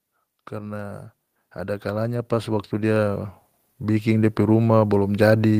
karna ada kalanya pas waktu dia bikin dia pe rumah bolom jadi